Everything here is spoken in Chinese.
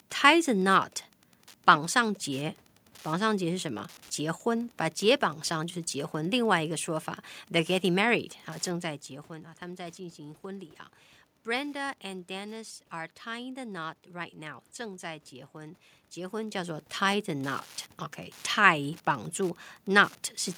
，tie the knot，绑上结。绑上结是什么？结婚，把结绑上就是结婚。另外一个说法，they're getting married 啊，正在结婚啊，他们在进行婚礼啊。Brenda and Dennis are tying the knot right now，正在结婚，结婚叫做 tie the knot。OK，tie 绑住，knot 是